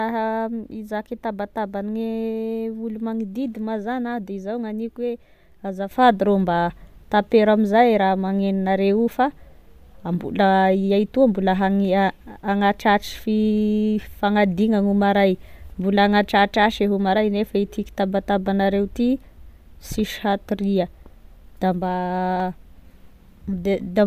izaka e tabatabagne olo magnodidy ma zany ah de izao gn'aniko hoe: azafady rô mba tapero amzay e raha magnenonareo io, fa mbola fa iahy toa mbola hagnia- hagnatratry fi- fagnadigna e vao maray, mbola hagnatratry asa e vao maray nefa itiky tabatabanareo ty sisy hatoria da mba de